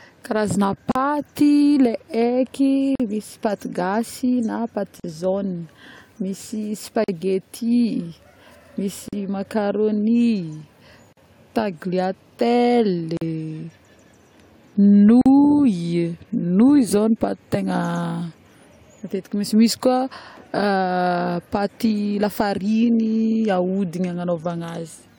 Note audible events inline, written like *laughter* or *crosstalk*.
Karazagny paty le haiky misy paty gasy na paty jaune, misy spaghetti, misy macaroni, tagliatellyyy, nouille, nouille Zao ny paty tegna *hesitation* matetiky misy..misy koa paty lafarigny haodigna hagnanaovangna azy